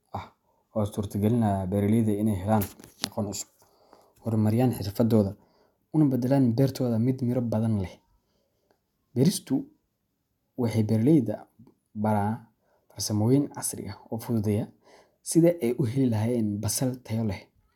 ah oo u suurtagaliya beeraleyda inay helaan aqoon cusub, horumariyaan xirfadahooda, una badalaan beertooda mid miro badan leh. Beristu waxay beeraleyda baraa farsamooyin casri ah oo fududeynaya sidii ay u heli lahaayeen basal tayo leh